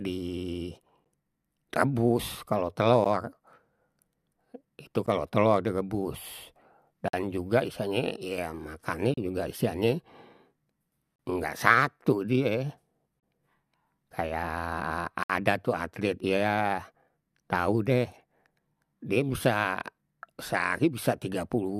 direbus kalau telor, itu kalau telor direbus dan juga istilahnye ye makannye juga istilahnye enggak satu die. Kayak ada tuh atlit iya tahu deh die seha sehari bisa tiga puluh